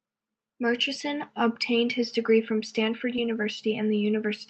Murchison obtained his degree from Stanford University and the University